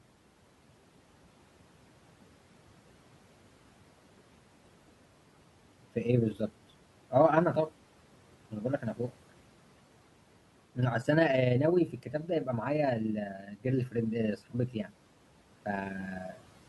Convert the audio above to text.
في ايه بالظبط اه انا طب انا بقول لك انا فوقك لا، اصل انا آه، ناوي في الكتاب ده يبقى معايا الجيرل فريند آه، صاحبتي يعني فلازم